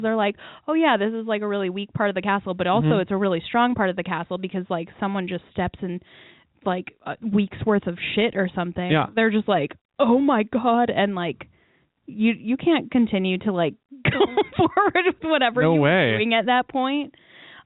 they're like oh yeah this is like a really weak part of the castle but also mm-hmm. it's a really strong part of the castle because like someone just steps in like a week's worth of shit or something yeah. they're just like oh my god and like you you can't continue to like go forward with whatever no you are doing at that point